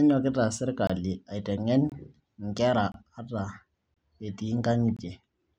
Kenyokita sirkali aiteng'en nkera ata etiinkang'itie